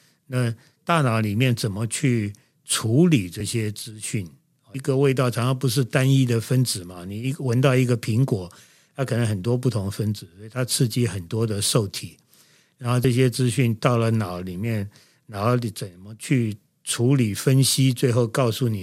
那大脑里面怎么去？处理这些资讯，一个味道常常不是单一的分子嘛？你一闻到一个苹果，它可能很多不同分子，所以它刺激很多的受体。然后这些资讯到了脑里面，然后你怎么去处理、分析，最后告诉你